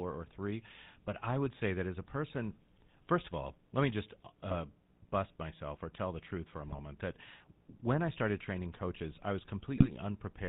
or three, but I would say that as a person, first of all, let me just uh, bust myself or tell the truth for a moment that when I started training coaches, I was completely unprepared